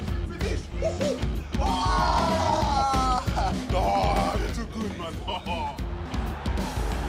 oh, oh, too good, man.